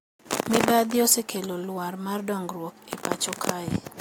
Mibadhi osekelo luar mag dongruok e pacho kae